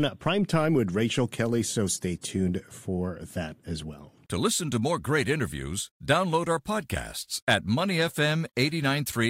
Prime Time with Rachel Kelly, so stay tuned for that as well. To listen to more great interviews, download our podcasts at moneyfm893.sg